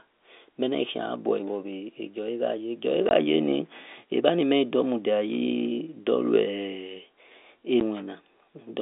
minahehiebua ega-age agayeni avamiedomidiaye e owina diye